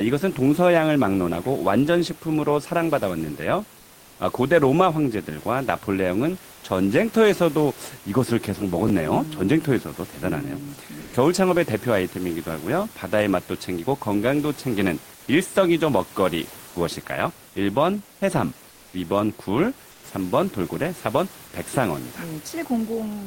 이것은 동서양을 막론하고 완전 식품으로 사랑받아왔는데요. 아, 고대 로마 황제들과 나폴레옹은 전쟁터에서도 이것을 계속 먹었네요. 음. 전쟁터에서도 대단하네요. 음, 네. 겨울 창업의 대표 아이템이기도 하고요. 바다의 맛도 챙기고 건강도 챙기는 일석이조 먹거리 무엇일까요? 1번 해삼, 2번 굴, 3번 돌고래, 4번 백상어입니다. 네,